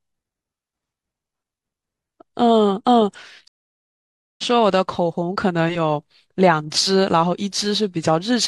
嗯嗯，说我的口红可能有两支，然后一支是比较日